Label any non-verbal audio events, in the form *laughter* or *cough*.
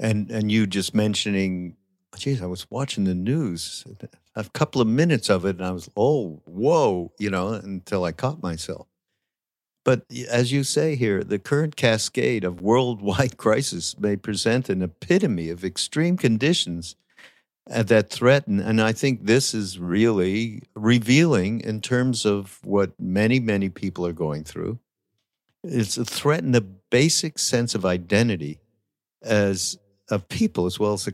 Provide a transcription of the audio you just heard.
And and you just mentioning geez, I was watching the news, a couple of minutes of it, and I was, oh, whoa, you know, until I caught myself. But as you say here, the current cascade of worldwide *laughs* crisis may present an epitome of extreme conditions uh, that threaten. And I think this is really revealing in terms of what many, many people are going through. It's in the basic sense of identity as of people as well as the